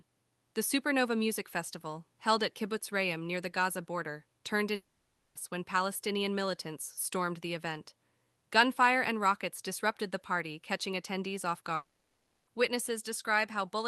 The Supernova Music Festival, held at Kibbutz Reim near the Gaza border, turned when Palestinian militants stormed the event. Gunfire and rockets disrupted the party, catching attendees off guard. Witnesses describe how bullets